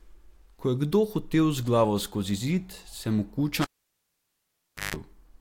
Ko je kdo hotel z glavo skozi zid, se mu Kučan